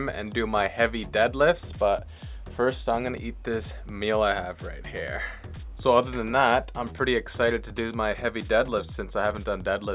and do my heavy deadlifts, but first I'm gonna eat this meal I have right here. So other than that, I'm pretty excited to do my heavy deadlifts since I haven't done deadlifts